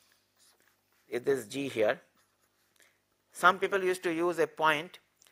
this G here. Some people used to use a point